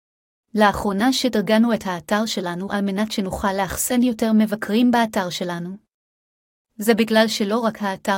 לאחרונה שדרגנו את האתר שלנו על מנת שנוכל לאחסן יותר מבקרים באתר שלנו. זה בגלל שלא רק האתר